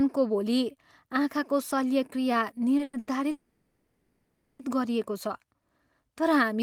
भोलि आँखाको शल्यक्रिया निर्धारित गरिएको छ तर